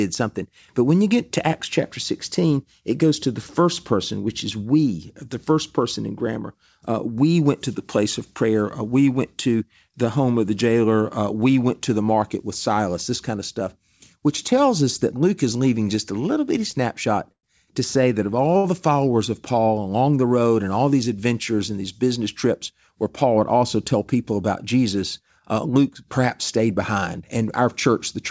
did something. But when you get to Acts chapter 16, it goes to the first person, which is we, the first person in grammar. Uh, we went to the place of prayer. Uh, we went to the home of the jailer. Uh, we went to the market with Silas, this kind of stuff, which tells us that Luke is leaving just a little bitty snapshot to say that of all the followers of Paul along the road and all these adventures and these business trips, where Paul would also tell people about Jesus, uh, Luke perhaps stayed behind. And our church, the